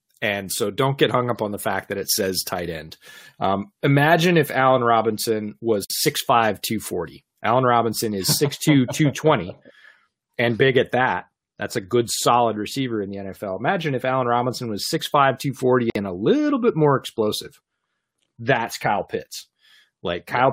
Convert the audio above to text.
And so don't get hung up on the fact that it says tight end. Um, imagine if Allen Robinson was 6'5, 240. Allen Robinson is 6'2, 220 and big at that. That's a good solid receiver in the NFL. Imagine if Allen Robinson was 6'5, 240 and a little bit more explosive. That's Kyle Pitts. Like Kyle